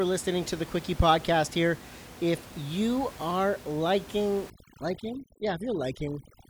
listening to the Quickie podcast here. If you are liking liking, yeah, if you're liking,